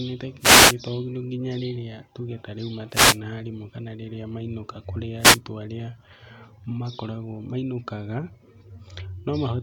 nĩ tekinoronjĩ tondũ nginya rĩrĩa tuge ta rĩu matarĩ na arimũ, kana rĩrĩa mainũka kũrĩ arutwo arĩa makoragwo mainũkaga, no mahote